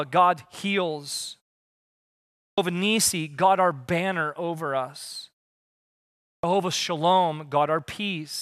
God heals. Jehovah Nisi, God our banner over us. Jehovah Shalom, God our peace.